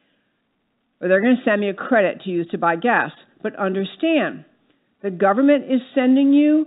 or they're going to send me a credit to use to buy gas." But understand, the government is sending you